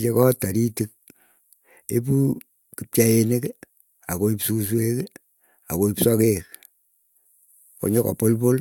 kot taritik, ipuu kipcheiniki akoip suswek akoip sagek konyokopulpul,